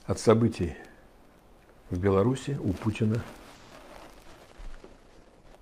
от событий в Беларуси. У Путина